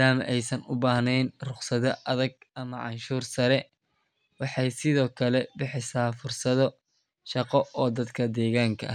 aysan u baahnayn rukhsado adag ama canshuur sare. Waxay sidoo kale bixisaa fursado shaqo oo dadka deegaanka